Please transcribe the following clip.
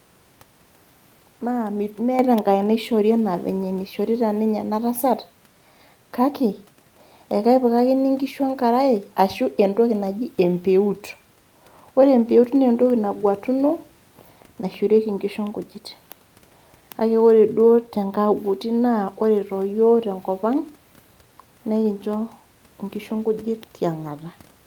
tiang naa ekepikakini nkishu entoki naji empeut naa ore duo too yiok tenkopang nekinjo ngishu ngujit tiangata